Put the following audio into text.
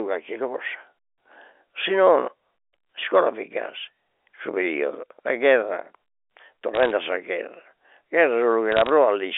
carchi cosa, si nono s'iscola fit gasi su periodo, sa gherra, torrende a sa gherra gherra solu chie la proat